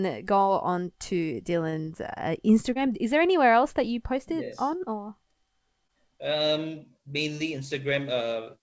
go on to Dylan's uh, Instagram. Is there anywhere else that you posted yes. on or? Um, mainly Instagram. Uh,